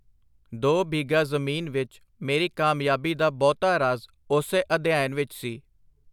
ਦੋ ਬਿਘਾ ਜ਼ਮੀਨ ਵਿਚ ਮੇਰੀ ਕਾਮਯਾਬੀ ਦਾ ਬਹੁਤਾ ਰਾਜ਼ ਉਸੇ ਅਧਿਐਨ ਵਿਚ ਸੀ.